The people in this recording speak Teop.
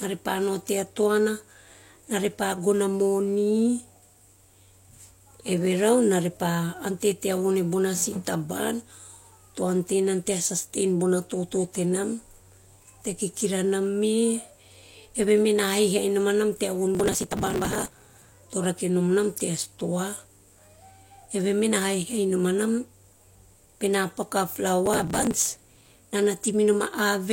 Na repa nao tea toana ena repa gono a minon, eve nau enarepa ante tea von e bona si taba`an to ante nana tea sustain naba toto tenam, tea kikira anam me, eveme no haihai nom a naim tea von bana si taba`an vaha to rakenom nam tea stoa, eve me no haihai nom anam! Bena paku a flawa a buns, ena ta tei minom a oven,